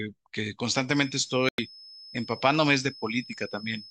que constantemente estoy empapándome es de política también,